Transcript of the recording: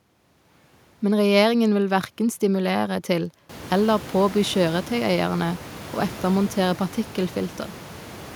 Men Regjeringen vil hverken stimulere til eller påby kjøretøyeierne å ettermontere partikkelfilter.